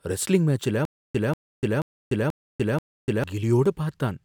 Wrestling மேட்ச்ல கிலியோட பார்த்தான்.